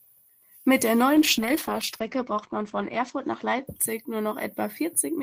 Mit der neuen Schnellfahrstrecke braucht man von Erfurt nach Leipzig nur noch etwa vierzig